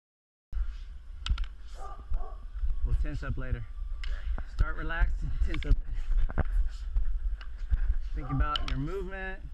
We'll tense up later. Start relaxed and tense up. Think about your movement.